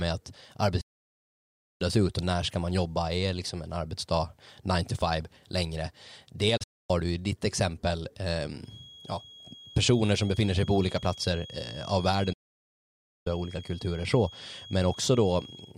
med att arbetstider suddas ut och när ska man jobba? Är liksom en arbetsdag 9 to 5 längre? Dels då har du i ditt exempel eh, ja, personer som befinner sig på olika platser eh, av världen, har olika kulturer så. Men också då,